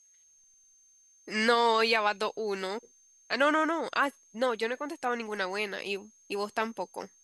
No, ya va 2-1. Ah, no, no, no. Ah, no, yo no he contestado ninguna buena y, y vos tampoco.